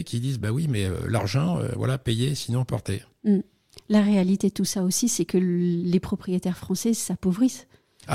qui disent bah oui, mais euh, l'argent, euh, voilà, payé, sinon porté. Hmm. La réalité, tout ça aussi, c'est que les propriétaires français s'appauvrissent. Ah